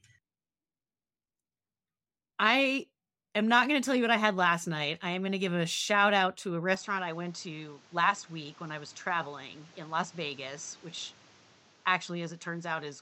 I am not going to tell you what I had last night. I am going to give a shout out to a restaurant I went to last week when I was traveling in Las Vegas, which actually, as it turns out, is